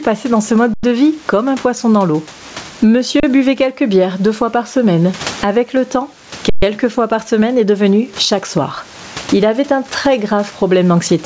passé dans ce mode de vie comme un poisson dans l'eau. Monsieur buvait quelques bières deux fois par semaine. Avec le temps, quelques fois par semaine est devenu chaque soir. Il avait un très grave problème d'anxiété.